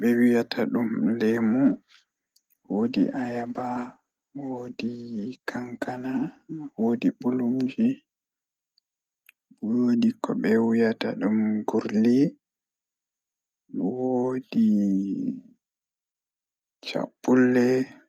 wiyatadum lemu, woodi ayabawoodi kankana woodi bulumji, woodi kobe wiyata dum gurli, woodi chabbulle,